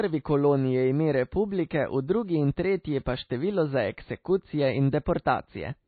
prvi koloni je ime republike, v drugi in tretji pa število za eksekucije in deportacije.